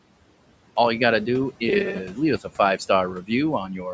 all you got to do is leave us a five star review on your